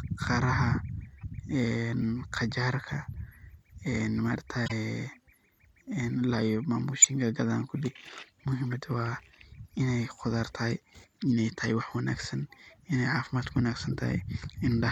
ee qajaarta ee maaragtay mama ambogaa muhimada wa Ina quthartahay wax wanagsan Ina cafimad kuwanagsanyahay